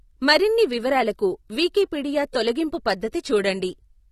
మరిన్ని వివరాలకు వికీపీడియా తొలగింపు పద్ధతి చూడండి.